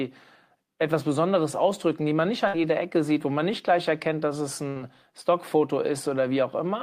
etwas Besonderes ausdrücken, die man nicht an jeder Ecke sieht, wo man nicht gleich erkennt, dass es ein Stockfoto ist oder wie auch immer,